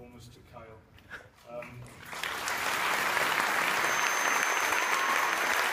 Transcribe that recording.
to Kyle. Um,